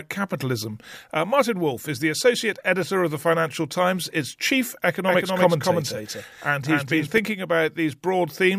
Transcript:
capitalism. Uh, Martin Wolf is the associate editor of the Financial Times, its chief economics commentator, and he's been thinking about these broad themes,